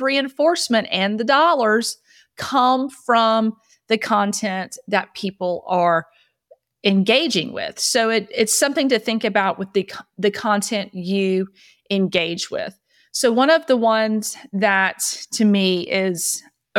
reinforcement and the dollars come from the content that people are engaging with. So it, it's something to think about with the the content you engage with. So one of the ones that to me is